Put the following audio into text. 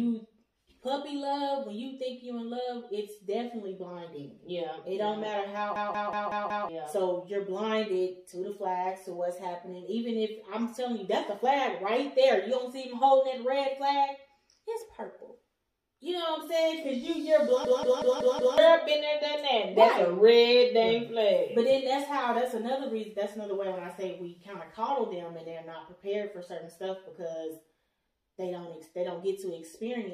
you puppy love, when you think you're in love, it's definitely blinding. Yeah. It don't yeah. matter how Yeah. So you're blinded to the flags, to what's happening. Even if I'm telling you that's the flag right there, you don't see him holding that red flag. It's purple. You know what I'm saying? Because you you're girl been there, done that. Right. That's a red dang flag. But then that's how. That's another reason. That's another way when I say we kind of coddle them and they're not prepared for certain stuff because they don't they don't get to experience